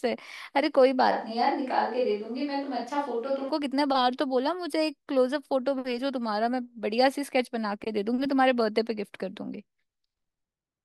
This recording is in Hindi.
अरे कोई बात नहीं यार निकाल के दे दूंगी मैं तुम अच्छा फोटो तुमको कितने बार तो बोला मुझे एक क्लोजअप फोटो भेजो तुम्हारा मैं बढ़िया सी स्केच बना के दे दूंगी तुम्हारे बर्थडे पे गिफ्ट कर दूंगी